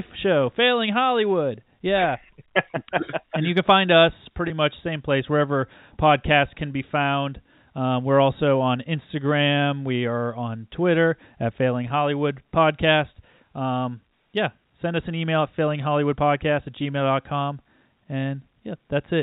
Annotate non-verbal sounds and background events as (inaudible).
show, Failing Hollywood. Yeah. (laughs) and you can find us pretty much same place wherever podcasts can be found. Um, we're also on Instagram. We are on Twitter at Failing Hollywood Podcast. Um, yeah, send us an email at failinghollywoodpodcast at gmail.com. And yeah, that's it.